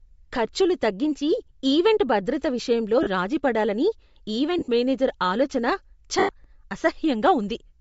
ఖర్చులు తగ్గించి, ఈవెంట్ భద్రత విషయంలో రాజీ పడాలని ఈవెంట్ మేనేజర్ ఆలోచన, చ్చ! అసహ్యంగా ఉంది.